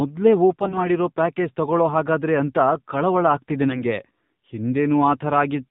ಮೊದ್ಲೇ ಓಪನ್ ಮಾಡಿರೋ ಪ್ಯಾಕೇಜ್ ತಗೊಳೋಹಾಗಾದ್ರೆ ಅಂತ ಕಳವಳ ಆಗ್ತಿದೆ ನಂಗೆ, ಹಿಂದೆನೂ ಆ ಥರ ಆಗಿತ್ತು.